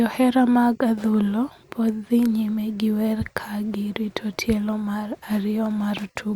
Johera mag adhulo pod dhi nyime gi wer ka gi rito tielo mar ariyo mar tugo.